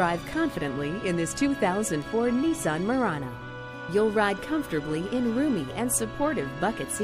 Drive confidently in this 2004 Nissan Murano. You'll ride comfortably in roomy and supportive bucket